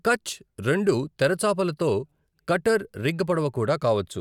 కచ్ రెండు తెర చాపలతో కట్టర్ రిగ్ పడవ కూడా కావచ్చు.